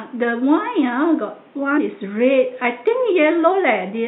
the wine ah got one is red I think yellow leh the